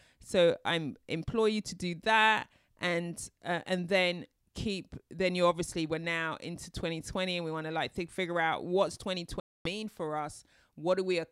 So I implore you to do that, and uh, and then keep then you obviously we're now into 2020 and we want to like think, figure out what's 2020 mean for us what are we